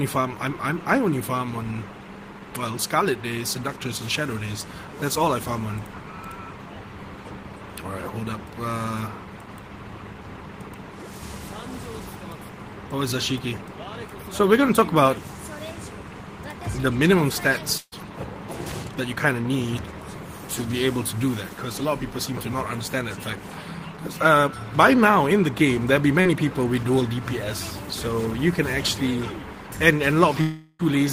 farm. I'm, I'm I only farm on well Scarlet days, Seductress, and Shadow days. That's all I farm on. All right, hold up. Uh, oh, it's Ashiki. So we're gonna talk about the minimum stats that you kind of need to be able to do that because a lot of people seem to not understand that fact. Uh, by now in the game, there'll be many people with dual DPS, so you can actually, and, and a lot of too lazy